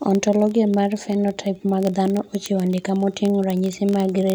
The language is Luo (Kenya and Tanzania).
Ontologia mar phenotype mag dhano ochiwo andika moting`o ranyisi mag